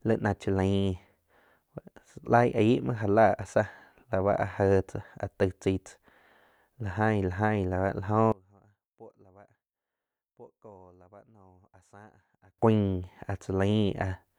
li náh cha laing. Laig aig mho já láh áh tzá la báh áh jé tsá áh taig chai tzá la aing la aing la bah la joh gí puo la ba puo kó la bá noh áh tsaá áh cuian áh sá cha laing